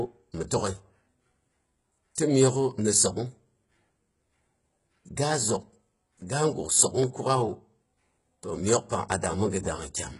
mi tək'ai. timi kun mi sok'ung. Ga zok ga guk sok'ung kuk'awu, to ti miok pang sa dangmiga dangnga. Kyam,